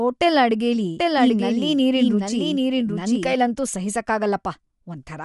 hotel ಅಡ್ಗೆಲಿ ಈ ನಲ್ಲಿ ನೀರಿನ್ ರುಚಿ ನನ್ಕೈಲಂತೂ ಸಹಿಸಕ್ಕಾಗಲ್ಲಪ, ಒಂಥರ